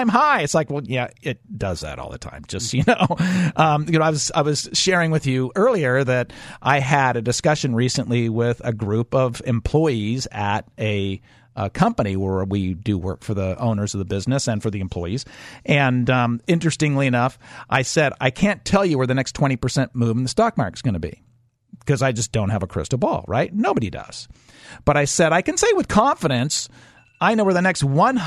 high. It's like, well, yeah, it does that all the time. Just you know um, you know, I was I was sharing with you earlier that I had a discussion recently with a group of employees at a a company where we do work for the owners of the business and for the employees. And um, interestingly enough, I said, I can't tell you where the next 20% move in the stock market is going to be because I just don't have a crystal ball, right? Nobody does. But I said, I can say with confidence I know where the next